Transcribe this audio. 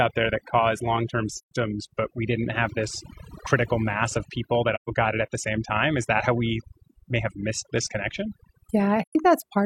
out there that cause long-term symptoms, but we didn't have this critical mass of people that got it at the same time. Is that how we may have missed this connection? Yeah, I think that's part